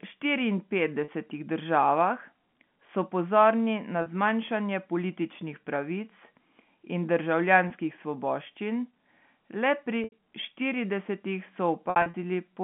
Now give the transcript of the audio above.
štiriinpetdesetih državah so pozorni na zmanjšanje političnih pravic in državljanskih svoboščin, le pri štiridesetih so opazili